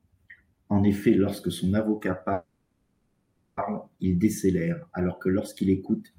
En effet, lorsque son avocat parle, il décélère, alors que lorsqu'il écoute,